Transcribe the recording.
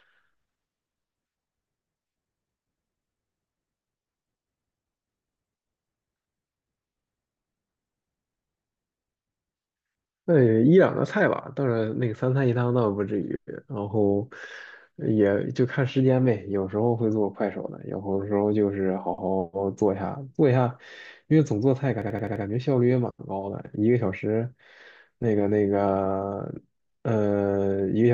那也一两个菜吧，当然那个三菜一汤倒不至于，然后呃也就看时间呗，有时候会做快手的，有时候就是好好做一下做一下，因为总做菜感觉效率也蛮高的，一个小时，那个那个，呃，一个